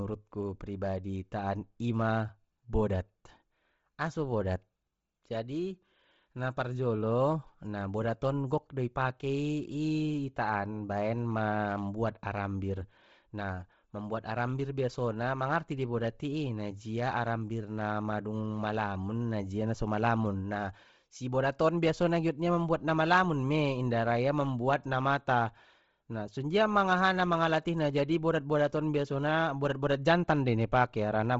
menurutku pribadi di itaan ima bodat, aso bodat jadi naparjolo nah bodat on gok do ipakei i itaan baen mambuat arambir nah mambuat arambir biasona mangarti dei bodati i na jia arambir na madung malamun najia naso malamun na si bodat on biasana giot nia mambuat na malamun mei inda ra ia mambuat na mata sonjia mangahana mangalatihna jadi bodat bodat on bodat bodat jantan dei na i pake harana